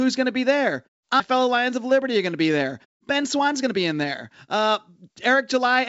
Who's going to be there? I'm fellow Lions of Liberty are going to be there. Ben Swann's going to be in there. Uh, Eric July